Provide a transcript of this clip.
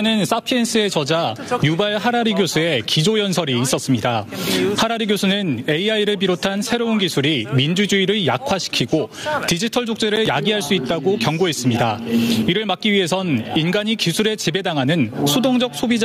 사피엔스의 저자 유발 하라리 교수의 기조연설이 있었습니다. 하라리 교수는 AI를 비롯한 새로운 기술이 민주주의를 약화시키고 디지털 족제를 야기할 수 있다고 경고했습니다. 이를 막기 위해선 인간이 기술에 지배당하는 수동적 소비자가